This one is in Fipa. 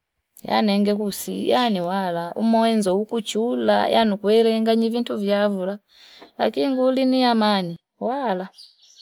yani ngekusi yani wala umuenzo ukuchula yani kuerenga nyi vitu vya vula lakini nguli ni amani walaa